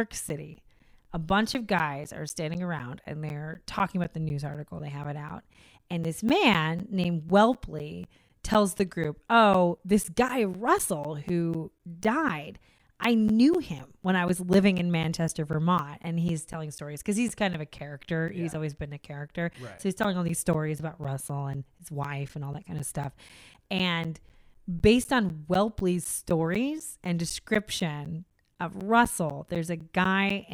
City a bunch of guys are standing around and they're talking about the news article. They have it out. And this man named Welpley tells the group, Oh, this guy Russell who died, I knew him when I was living in Manchester, Vermont. And he's telling stories because he's kind of a character. Yeah. He's always been a character. Right. So he's telling all these stories about Russell and his wife and all that kind of stuff. And based on Welpley's stories and description, of Russell, there's a guy